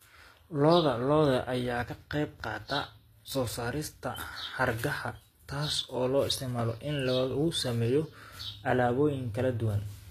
Lo'da lo'da ayaa ka qayb qaata soo saarista hargaha, taas oo loo isticmaalo in lagu sameeyo alaabooyin kala duwan.